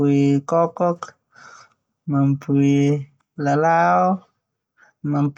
kokok, mampui lalao, mampui